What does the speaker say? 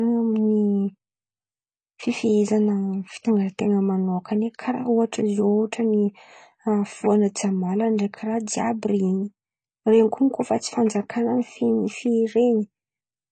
ny fifehezan̈a fitondraten̈any manokan̈a karà ôhatra ziô ohatran'ny fifohana jamàla ndraiky raha jiàby